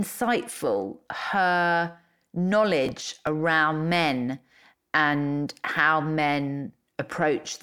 insightful her knowledge around men and how men approach